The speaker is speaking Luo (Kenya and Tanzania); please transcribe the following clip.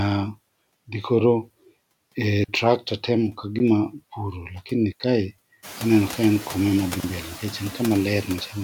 dikoro tractor temo kagima puro to koro kaw en kama ler machal ni